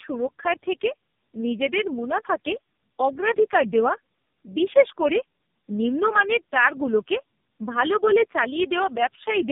সুরক্ষার থেকে নিজেদের মুনাফাকে অগ্রাধিকার দেওয়া, বিশেষ করে নিম্ন মানের তারগুলোকে ভালো বলে চালিয়ে দেওয়া ব্যবসায়ীদের